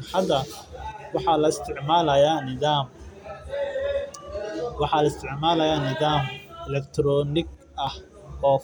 hada waxaa la isticmaalaa teknolojiyada iyo